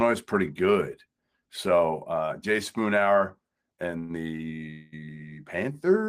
is pretty good. So uh, Jay Spoonhour and the